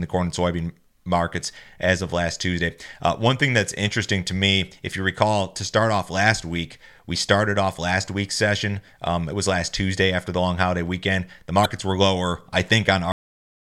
the corn and soybean markets as of last Tuesday. Uh, one thing that's interesting to me, if you recall, to start off last week, we started off last week's session. Um, it was last Tuesday after the long holiday weekend. The markets were lower, I think, on